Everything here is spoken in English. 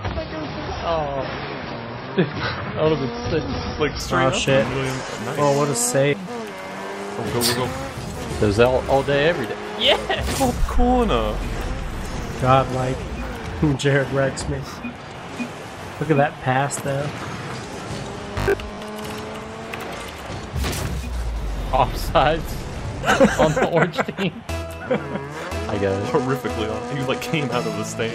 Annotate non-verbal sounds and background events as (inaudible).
that goes Oh. Dude, I would have been sitting just like straight oh, up. shit. Nice. Oh, what a save. Oh, go, go, go. Does that all, day, every day? Yeah! Top corner! God, like, Jared wrecks me. Look at that pass though. Offsides (laughs) on the orange team. I got it. Horrifically off. He like came out of the stands